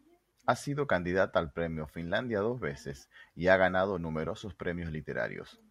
Ha sido candidata al Premio Finlandia dos veces y ha ganado numerosos premios literarios.